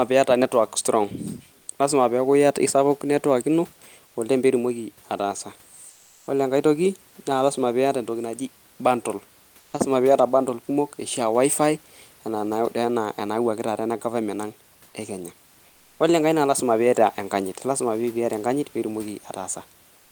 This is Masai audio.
piaataa network strong lasimaa peeiaku kesupuk network inoo olengg pee itumokii ataasa koree enkae tokii naa lasimaa piiyata entoki naajii buntle kumokk atasho ahh wi-Fi enaa inaa nayawue tenakataa ena government aanng ee kenya koree enkae naa lazima pii yata enkanyitt piitumoki aaatasa